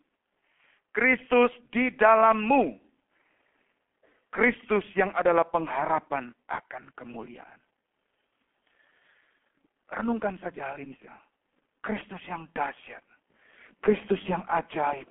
Kristus di dalammu. Kristus yang adalah pengharapan akan kemuliaan. Renungkan saja hal ini. Kristus yang dahsyat. Kristus yang ajaib.